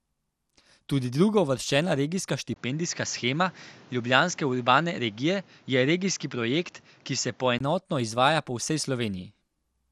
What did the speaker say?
Tudi drugouvrščena Regijska štipendijska shema Ljubljanske urbane regije je regijski projekt, ki se poenoteno izvaja po vsej Sloveniji.